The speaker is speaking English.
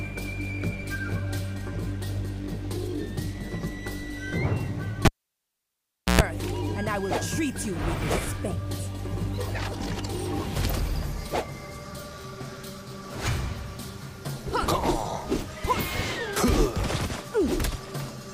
worth, and I will treat you with respect.